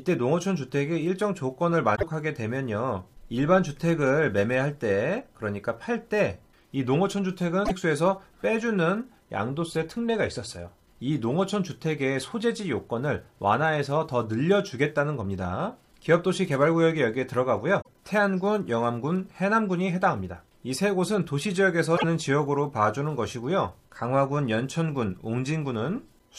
이때 농어촌 주택의 일정 조건을 만족하게 되면요. 일반 주택을 매매할 때, 그러니까 팔때 이 농어촌 주택은 주택수에서 빼주는 양도세 특례가 있었어요. 이 농어촌 주택의 소재지 요건을 완화해서 더 늘려주겠다는 겁니다. 기업도시 개발구역이 여기에 들어가고요. 태안군, 영암군, 해남군이 해당합니다. 이 세 곳은 도시지역에서 지역으로 봐주는 것이고요. 강화군, 연천군, 옹진군은